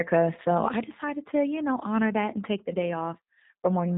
So I decided to, you know, honor that and take the day off for morning